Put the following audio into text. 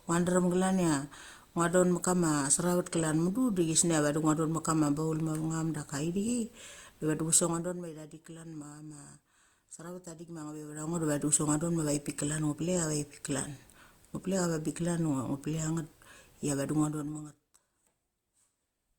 ngua drem klan ia ngo don met kama seravet klan mudu da chesngia vadi ngo don met kama baul mavangum daka ithik, da vedi a sik ngo don ma ithang dik klan ma ma seravet ta dik ma nga veva ngo de vedi chusek ngo don ma vek pik klan ngo pelek a vek pik klan. Ngo pelek avaikpik kalan ngo pelek cha nget chia vadi ngo don met nget.